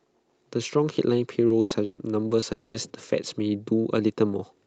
the strong headline payrolls numbers suggest the fed may do A little more